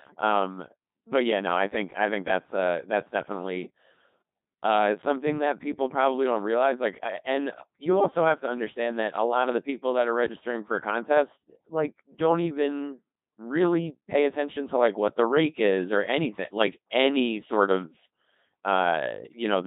um, but yeah, no, I think I think that's uh that's definitely uh something that people probably don't realize. Like, and you also have to understand that a lot of the people that are registering for a contest like don't even really pay attention to like what the rake is or anything like any sort of uh, you know